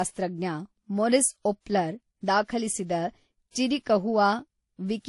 Morris Opler ದಾಖಲಿಸಿದ Chiricahua